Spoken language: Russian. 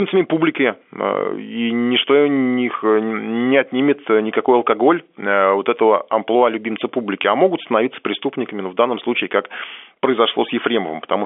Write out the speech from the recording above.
публики, а, и ничто у них не отнимет никакой алкоголь а, вот этого амплуа любимца публики, а могут становиться преступниками, ну, в данном случае, как произошло с Ефремовым, потому